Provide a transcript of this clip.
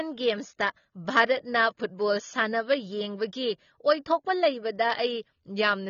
ꯒꯦꯝꯁꯇ ꯚꯥꯔꯠꯅ ꯐꯨꯠꯕꯣꯜ ꯁꯥꯟꯅꯕ ꯌꯦꯡꯕꯒꯤ ꯑꯣꯏꯊꯣꯛꯄ ꯂꯩꯕꯗ ꯑꯩ ꯌꯥꯝꯅ